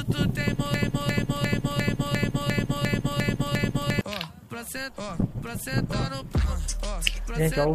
tu tem moral. sentar, pra sentar, pra sentar no pau. Gente, olha o